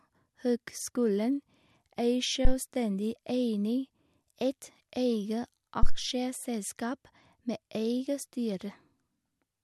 høgskulen ei sjølvstendig eining, eit eige aksjeselskap med eige styre.